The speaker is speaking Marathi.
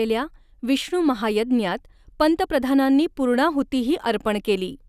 असलेल्या विष्णू महायज्ञात पंतप्रधानांनी पूर्णाहुतीही अर्पण केली.